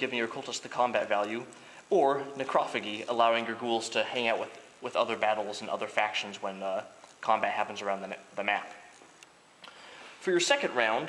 giving your cultists the combat value, or Necrophagy, allowing your ghouls to hang out with, with other battles and other factions when, uh, combat happens around the, the map. For your second round,